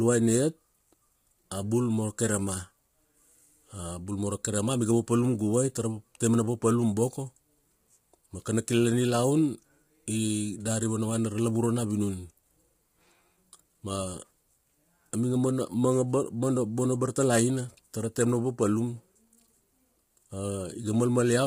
luaina iat, a bul moro Kerema. A bul moro Kerema a mirga papalum guvai tara taem na papalum boko ma kana kilala na nilaun vanavana lavurua na vinun. Ma mirga man, manga bona bartalaina ta ra taem na papalum. Iga malmal iau